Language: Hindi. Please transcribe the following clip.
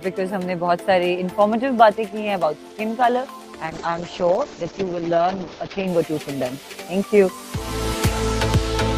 बिकॉज हमने बहुत सारी इंफॉर्मेटिव बातें की हैं about skin colour and I am sure that you will learn a thing or two from them thank you